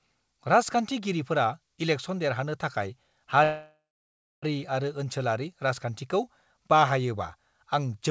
राजखान्थिगिरिफोरा election देरहानो थाखाय हारि आरो ओनसोलारि राजखान्थिखौ बाहायोबा आं